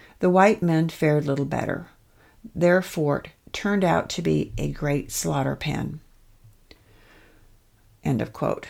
The white men fared little better. Their fort turned out to be a great slaughter pen. End of quote.